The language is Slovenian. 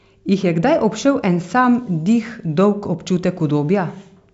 Jih je kdaj obšel en sam dih dolg občutek udobja?